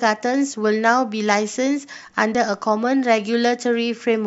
kindergartens will now be license under a common regulatory framework